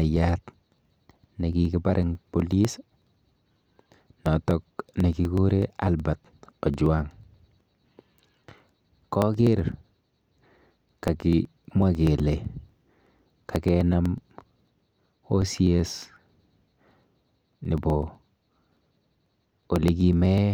kijanaiyat nekikipar eng police notok nekikure Albert Ojwang. Kaker kakimwa kele kakenam OCS nepo olekimee